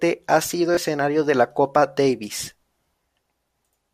ha sido escenario de la Copa Davis.